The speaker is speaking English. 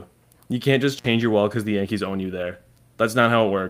You can't just change your wall because the Yankees own you there. That's not how it